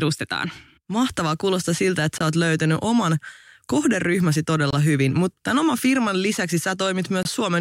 edustetaan. Mahtavaa kuulosta siltä, että sä oot löytänyt oman kohderyhmäsi todella hyvin, mutta tämän oman firman lisäksi sä toimit myös Suomen